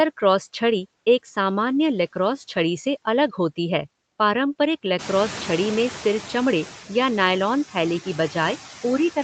अंतरक्रॉस छड़ी एक सामान्य लैक्रोस छड़ी से अलग होती है, पारंपरिक लैक्रोस छड़ी में सिर चमड़े या नायलॉन थैले की बजाय पूरी